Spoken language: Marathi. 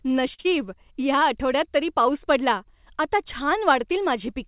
नशीब, या आठवड्यात तरी पाऊस पडला. आता छान वाढतील माझी